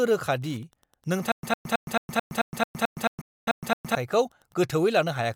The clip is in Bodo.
रोखा दि नोंथाङा सोलोंथायखौ गोथौवै लानो हायाखै!